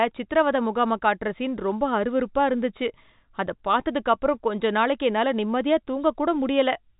சித்திரவதை முகாமைக் காட்டுற சீன் ரொம்ப அருவருப்பா இருந்துச்சு, அதைப் பாத்ததுக்கு அப்புறம் கொஞ்ச நாளைக்கு என்னால நிம்மதியா தூங்கக் கூட முடியலை